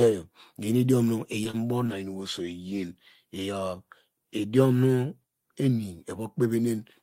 idiom nu eyaw mubo onuyan oso iyi idom nu eni eva kpeve nan